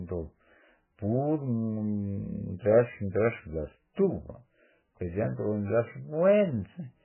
ndo pur ndrax- ndrax laztuba per zya nzo ndrax buenza